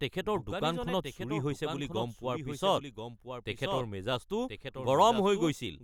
দোকানীজনে তেখেতৰ দোকানখনত চুৰি হৈছে বুলি গম পোৱাৰ পিছত তেখেতৰ মেজাজটো